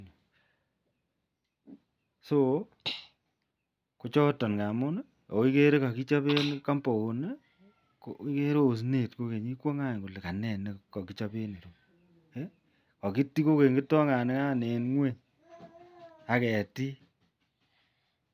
kokakichopen Cs compound Cs onset kogeny ikere Kole ko nee nikachop kouni kakiti kogeny kitonget en ngweny aketik